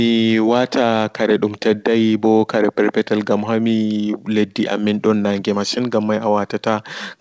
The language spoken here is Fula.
mi wata kare ɗum tedday ɓo kare perpetele ngam hami leddi amin do naange masin gammai awatata